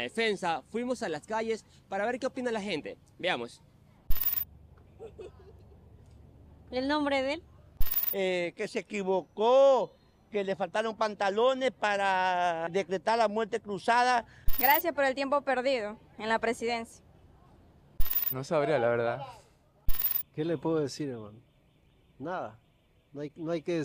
defensa fuimos a las calles para ver qué opina la gente. Veamos. ¿El nombre de él? Eh, que se equivocó, que le faltaron pantalones para decretar la muerte cruzada. Gracias por el tiempo perdido en la presidencia. No sabría la verdad. ¿Qué le puedo decir, hermano? Nada. No hay, que